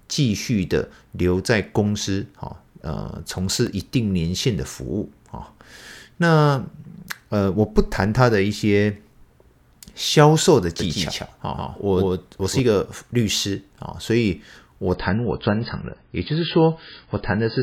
继续的留在公司，好，呃，从事一定年限的服务啊。那呃，我不谈它的一些销售的技巧。啊，我我是一个律师啊，所以我谈我专长的，也就是说，我谈的是